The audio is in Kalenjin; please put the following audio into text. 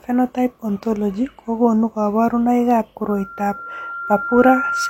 Phenotype Ontology kokonu kabarunoikab koriotoab Purpura